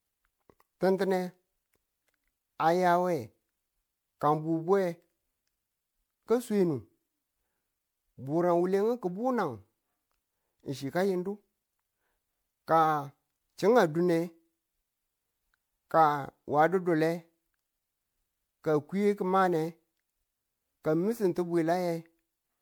tintine a yawe ka ng bubuwe ka swenu burangu wule ki̱bunan ng chi kayindu ka chin a dune, ka wa duddule, ka kuye ki mane ka mi̱sine ti bwila ye